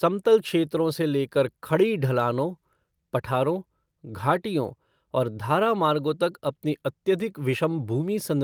समतल क्षेत्रों से लेकर खड़ी ढलानों, पठारों, घाटियों और धारा मार्गों तक अपनी अत्याधिक विषम भूमि